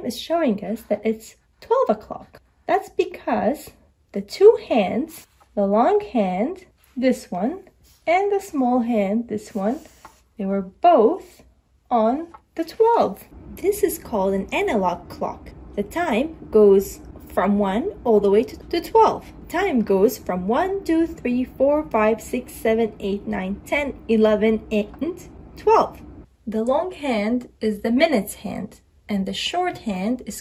is showing us that it's 12 o'clock. That's because the two hands, the long hand, this one, and the small hand, this one, they were both on the 12. This is called an analog clock. The time goes from 1 all the way to 12. Time goes from 1, 2, 3, 4, 5, 6, 7, 8, 9, 10, 11, and 12. The long hand is the minutes hand, and the short hand is